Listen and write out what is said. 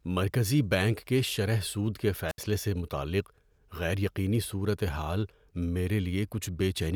مرکزی بینک کے شرح سود کے فیصلے سے متعلق غیر یقینی صورتحال میرے لیے کچھ بے چینی